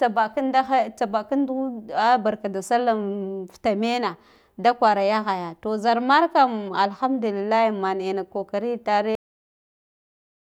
tsa bankida ndud barkada sallah anfuta mena da kwara yahaya to zarmarkan alhamdullillah man ana kokari itare